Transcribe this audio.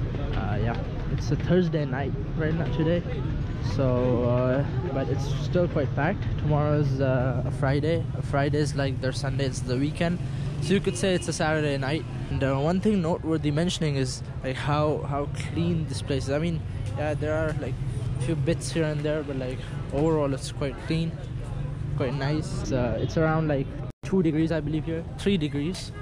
uh, yeah, it's a Thursday night right now today. So, uh, but it's still quite packed. Tomorrow's uh, a Friday. A Friday is like their Sunday. It's the weekend so you could say it's a Saturday night. And uh, one thing noteworthy mentioning is like how how clean this place is. I mean, yeah, there are like a few bits here and there, but like overall it's quite clean, quite nice. It's, uh, it's around like two degrees, I believe here, three degrees.